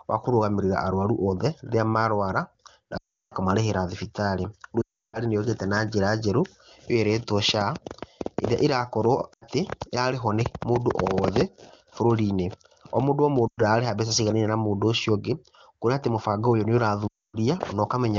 wa kũrũgamĩrĩra arwaru othe rĩrĩa marwara na kũmarĩhĩra thibitarĩ. Riu nĩ ĩrutĩte na njĩra njerũ ũyũ ũretwo SHA, ĩrĩa ĩrakorwo atĩ ĩrarĩhwo nĩ mũndũ o wothe bũrũri-inĩ. O mũndũ o mũndũ ndararĩha mbeca ciganaine mũndũ ũcio ũngĩ, kuona atĩ mũbango ũyũ nĩ ũrathuthuria na ũkamenya